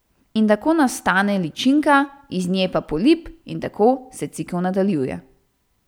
In tako nastane ličinka, iz nje pa polip, in tako se cikel nadaljuje.